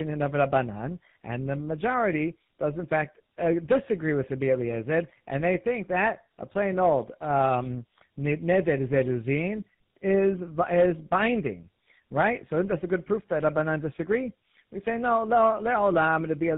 opinion of Rabbanan, and the majority does in fact uh, disagree with Rabbi Eliezer, and they think that a plain old um, neder zeruzin is is binding, right? So that's a good proof that Rabbanan disagree. We say no, le leolam Rabbi